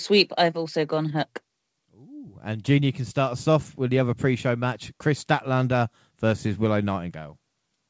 sweep. I've also gone hook. Ooh. And Gina, you can start us off with the other pre show match Kris Statlander versus Willow Nightingale.